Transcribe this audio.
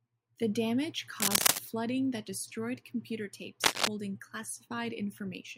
The damage caused flooding that destroyed computer tapes holding classified information.